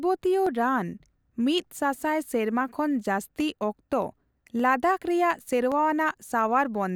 ᱛᱤᱵᱵᱚᱛᱤᱭᱚ ᱨᱟᱱ ᱢᱤᱫ ᱥᱟᱥᱟᱭ ᱥᱮᱨᱢᱟ ᱠᱷᱚᱱ ᱡᱟᱹᱥᱛᱤ ᱚᱠᱛᱚ ᱞᱟᱫᱟᱠᱷ ᱨᱮᱭᱟᱜ ᱥᱮᱨᱣᱟᱼᱟᱱᱟᱜ ᱥᱟᱸᱣᱟᱨ